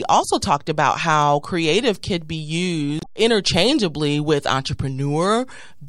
also talked about how creative could be used interchangeably with entrepreneur,